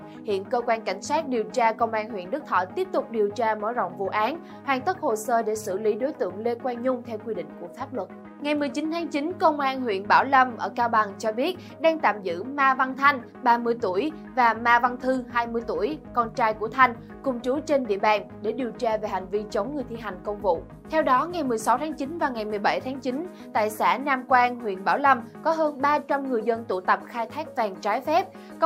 Hiện cơ quan cảnh sát điều tra công an huyện Đức Thọ tiếp tục điều tra mở rộng vụ án, hoàn tất hồ sơ để xử lý đối tượng Lê Quang Nhung theo quy định của pháp luật. Ngày 19 tháng 9, Công an huyện Bảo Lâm ở Cao Bằng cho biết đang tạm giữ Ma Văn Thanh, 30 tuổi và Ma Văn Thư, 20 tuổi, con trai của Thanh, cùng trú trên địa bàn để điều tra về hành vi chống người thi hành công vụ. Theo đó, ngày 16 tháng 9 và ngày 17 tháng 9, tại xã Nam Quang, huyện Bảo Lâm có hơn 300 người dân tụ tập khai thác vàng trái phép.